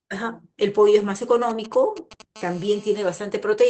Ajá, El pollo es más económico, también tiene bastante